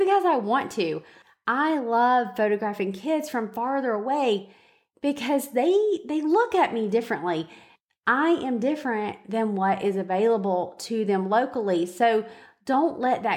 because I want to. I love photographing kids from farther away because they they look at me differently. I am different than what is available to them locally. So don't let that